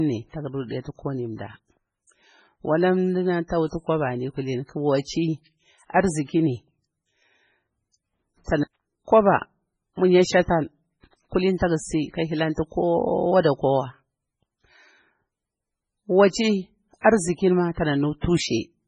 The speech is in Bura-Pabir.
taƙu ruɗeɗi kuwani nɗah, walah ndanata wutu kubani kulini wachi arzikini, kubah nmunya shatan kulini tak si ka hilanti kawa da kowa, wachi arzikin mah tana nu tushe